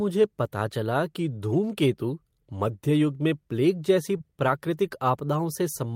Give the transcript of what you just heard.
मुझे पता चला कि धूमकेतु मध्य युग में प्लेग जैसी प्राकृतिक आपदाओं से